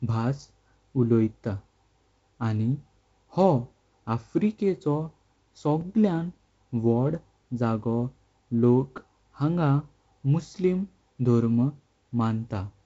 भाषा उलोयत। आणि ह्या आफ्रिकेचो सगळ्यान वड जगा लोक हांगा मुस्लिम धर्म मानता।